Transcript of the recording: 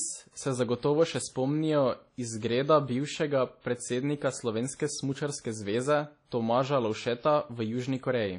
se zagotovo še spomnijo izgreda bivšega predsednika slovenske smučarske zveze Tomaža Lovšeta v Južni Koreji.